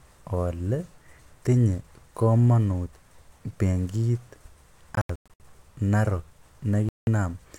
ale tinye kamanut benkit ap narok nekiinam